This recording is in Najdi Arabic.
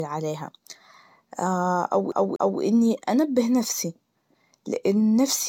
عليها, أو إني أنبه نفسي, لأن نفسي